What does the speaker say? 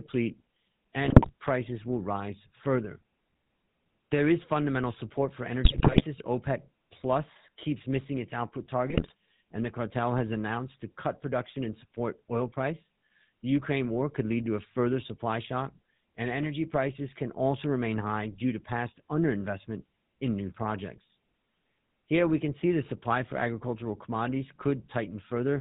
deplete and prices will rise further there is fundamental support for energy prices. OPEC Plus keeps missing its output targets, and the cartel has announced to cut production and support oil price. The Ukraine war could lead to a further supply shock, and energy prices can also remain high due to past underinvestment in new projects. Here we can see the supply for agricultural commodities could tighten further.